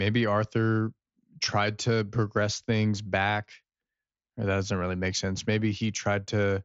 Maybe Arthur tried to progress things back. That doesn't really make sense. Maybe he tried to